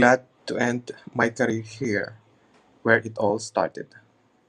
glad to end my career here, where it all started.